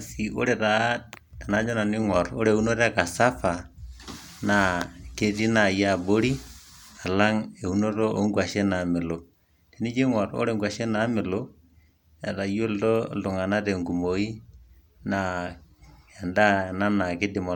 Asii, ore taa tenajo nanu aing'orr ore eunoto e Cassava naa ketii naji abori alang' eunoto oonkuashen naamelok. Tenijo aing'orr ore nkuashen naamelok, etayiolito iltung'anak tenkumoi naa endaa ena naa keidim